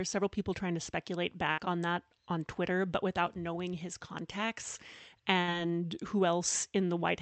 several people trying to speculate back on that on Twitter, but without knowing his contacts, and who else in the White